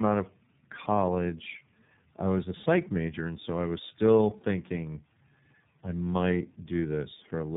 out of college. I was a psych major, and so I was still thinking I might do this for a